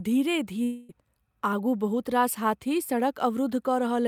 धीरे धीरे। आगू बहुत रास हाथी सड़क अवरुद्ध कऽ रहल